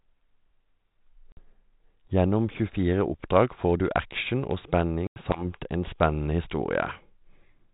Gjennom 24 oppdrag får du action og spenning samt en spennende historie.